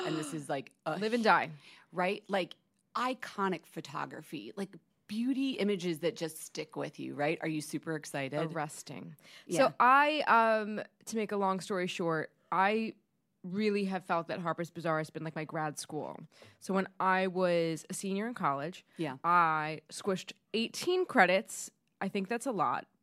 and this is like a live and die, right? Like iconic photography, like beauty images that just stick with you, right? Are you super excited? Arresting. Yeah. So I um to make a long story short, I really have felt that Harper's Bazaar has been like my grad school. So when I was a senior in college, yeah. I squished 18 credits. I think that's a lot.